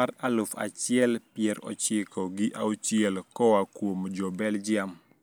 mar aluf achiel pier ochiko gi auchiel koa kuom jo Belgium